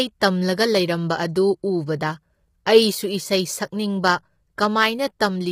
ꯇꯝꯂꯒ ꯂꯩꯔꯝꯕ ꯑꯗꯨ ꯎꯕꯗ ꯑꯩꯁꯨ ꯏꯁꯩ ꯁꯛꯅꯤꯡꯕ, ꯀꯃꯥꯏꯅ ꯇꯝꯂꯤꯅꯣ